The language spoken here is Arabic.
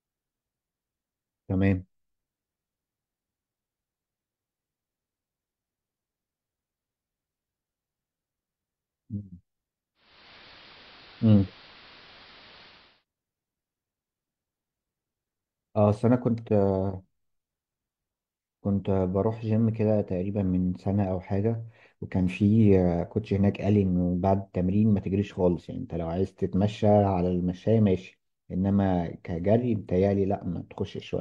تمام مم. مم. اه أصل أنا كنت كنت بروح جيم كده تقريبا من سنة أو حاجة وكان في كوتش هناك قال لي إنه بعد التمرين ما تجريش خالص يعني أنت لو عايز تتمشى على المشاية ماشي إنما كجري بتهيألي لأ ما تخشش